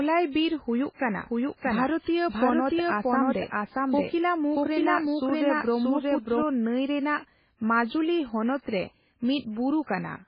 ᱢᱳᱞᱟᱭ ᱵᱤᱨ ᱦᱩᱭᱩᱜ ᱠᱟᱱᱟ ᱵᱷᱟᱨᱚᱛᱤᱭᱚ ᱯᱚᱱᱚᱛ ᱟᱥᱟᱢ ᱨᱮ ᱠᱳᱠᱤᱞᱟᱢᱩᱠᱷ ᱨᱮᱱᱟᱜ ᱥᱩᱨ ᱨᱮ ᱵᱨᱚᱦᱢᱚᱯᱩᱛᱨᱚ ᱱᱟᱹᱭ ᱨᱮᱱᱟᱜ ᱢᱟᱹᱡᱩᱞᱤ ᱦᱚᱱᱚᱛ ᱨᱮ ᱢᱤᱫ ᱵᱩᱨᱩ ᱠᱟᱱᱟ ᱾